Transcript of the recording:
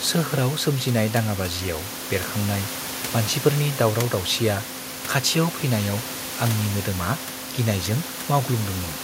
सोहोराव सोमजिनाय दाङाबाजिआव बेरखांनाय मानसिफोरनि दावराव-दावसिआ खाथियाव फैनायाव आंनि मोदामा गिनायजों मावग्लुंदोंमोन।